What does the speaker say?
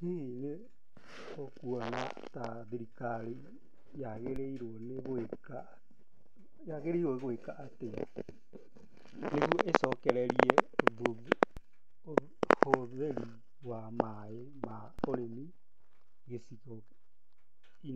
Pauses and read the question first